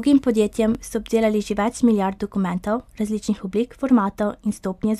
podjetjem so obdelali že več milijard dokumentov različnih oblik, formatov in stopnje